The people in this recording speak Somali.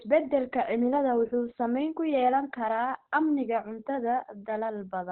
Isbedelka cimilada wuxuu saameyn ku yeelan karaa amniga cuntada dalal badan.